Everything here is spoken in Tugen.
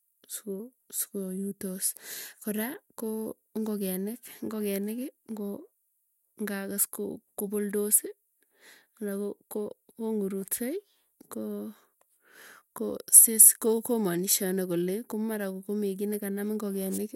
sukoyutos kora koongok ngokenik. Ngokoniki ngo ngakas ko kopoldosii ala kong'urutsei koo, koo sis. Komanishani kole komara komii kiiy nekasnam ingokenik